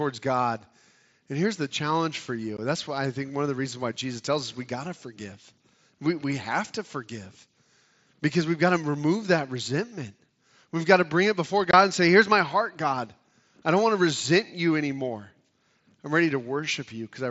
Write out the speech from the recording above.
towards God. And here's the challenge for you. That's why I think one of the reasons why Jesus tells us we got to forgive. We, we have to forgive because we've got to remove that resentment. We've got to bring it before God and say, Here's my heart, God. I don't want to resent you anymore. I'm ready to worship you because I